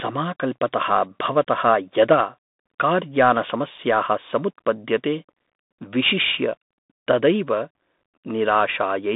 समाकल्पतः भवतः यदा कार्यानसमस्याः समुत्पद्यन्ते विशिष्य तदैव निराशायै